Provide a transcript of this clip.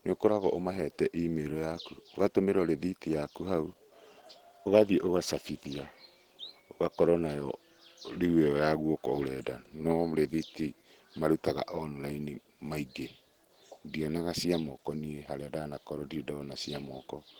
nĩũkũragwo ũmahete E-Mail yaku, ũgatũmĩrwo rĩthĩti yaku hau ũgathiĩ ũgacabithia, ũgakorwo nayo rĩu ĩyo ya guoko ũrenda. No rithiti marutaga online kaingĩ. Ndionaga cia moko harĩa ndanakorwo ndirĩ ndona cia moko,